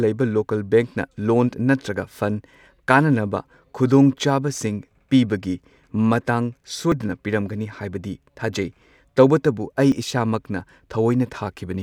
ꯂꯩꯕ ꯂꯣꯀꯦꯜ ꯕꯦꯡꯛꯅ ꯂꯣꯟ ꯅꯠꯇ꯭ꯔꯒ ꯐꯟ ꯀꯥꯟꯅꯅꯕ ꯈꯨꯗꯣꯡ ꯆꯥꯕꯁꯤꯡ ꯄꯤꯕꯒꯤ ꯃꯇꯥꯡ ꯁꯣꯏꯗꯅ ꯄꯤꯔꯝꯒꯅꯤ ꯍꯥꯏꯕꯗꯤ ꯊꯥꯖꯩ, ꯇꯧꯕꯗꯕꯨ ꯑꯩ ꯏꯁꯥ ꯃꯛꯅ ꯊꯋꯣꯏꯅ ꯊꯥꯈꯤꯕꯅꯤ꯫